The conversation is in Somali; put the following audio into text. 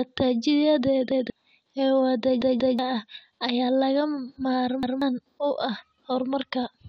istiraatijiyadeed ee wadajirka ah ayaa lagama maarmaan u ah horumarka.